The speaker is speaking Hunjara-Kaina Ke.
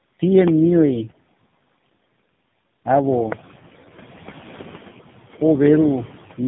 tie miuwe awo ove eruo